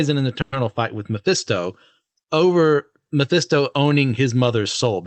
in an eternal fight with Mephisto over Mephisto owning his mother's soul